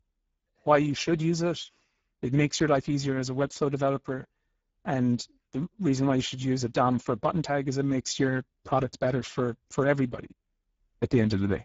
why you should use it. It makes your life easier as a Webflow developer and the reason why you should use a DOM for a button tag is it makes your product better for for everybody at the end of the day.